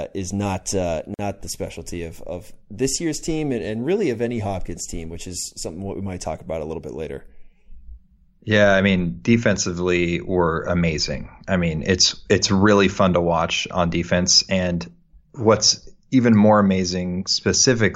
is not uh, not the specialty of, of this year's team and, and really of any Hopkins team, which is something what we might talk about a little bit later. Yeah, I mean, defensively, we're amazing. I mean, it's it's really fun to watch on defense. And what's even more amazing specifically